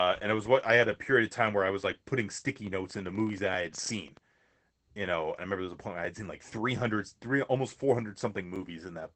and it was what I had a period of time where I was like putting sticky notes into movies that I had seen. You know, I remember there was a point I had seen like 300, three, almost 400 something movies in that